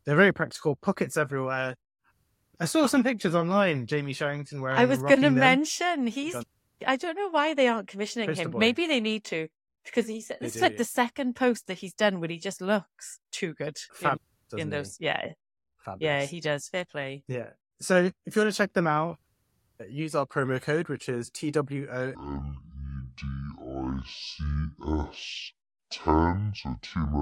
they're very practical pockets everywhere I saw some pictures online, Jamie Sherrington wearing. I was going to mention he's. I don't know why they aren't commissioning him. Boy. Maybe they need to, because he's. like the second post that he's done where he just looks too good. in, in those, he? yeah, Fabulous. yeah, he does. Fair play. Yeah. So if you want to check them out, uh, use our promo code, which is T W O M E D I C S ten, so two